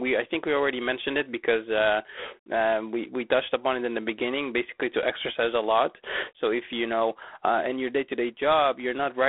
we I think we already mentioned it because uh, uh, we we touched upon it in the beginning. Basically, to exercise a lot. So if you know uh, in your day to day job you're not